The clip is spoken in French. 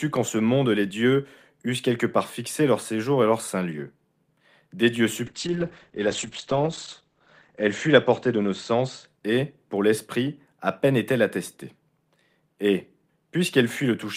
qu'en ce monde les dieux eussent quelque part fixé leur séjour et leur saint lieu Des dieux subtils et la substance, elle fut la portée de nos sens et, pour l'esprit, à peine est-elle attestée. Et, puisqu'elle fut le toucher